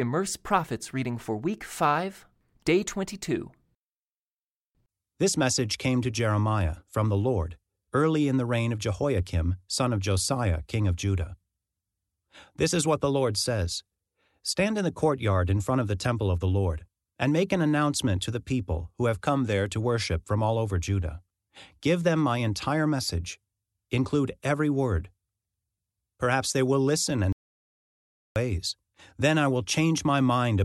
Immerse Prophets reading for week 5, day 22. This message came to Jeremiah from the Lord early in the reign of Jehoiakim, son of Josiah, king of Judah. This is what the Lord says Stand in the courtyard in front of the temple of the Lord, and make an announcement to the people who have come there to worship from all over Judah. Give them my entire message, include every word. Perhaps they will listen and ways then I will change my mind